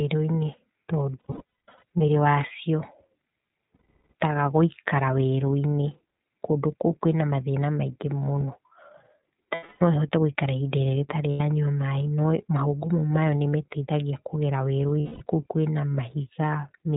werũ-inĩ tondũ mwĩrĩ wacio, ũhotaga gũikara werũ-inĩ kũndũ kũu kwĩna mathĩna maingĩ mũno. no ĩhote gũikara ihinda inene ĩtarĩ yanyua maĩ, no mahũngũ mayo nĩ mateithagia kũgera werũ-inĩ, kũu kwĩna mahiga,